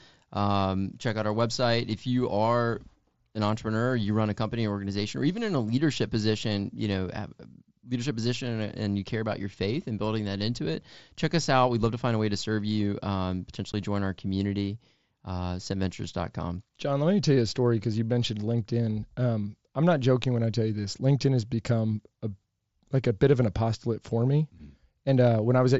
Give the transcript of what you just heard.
Um, check out our website. If you are an entrepreneur, you run a company or organization, or even in a leadership position, you know, leadership position and you care about your faith and building that into it, check us out. We'd love to find a way to serve you, um, potentially join our community, uh, John, let me tell you a story because you mentioned LinkedIn. Um, I'm not joking when I tell you this. LinkedIn has become a, like a bit of an apostolate for me. And uh, when I was at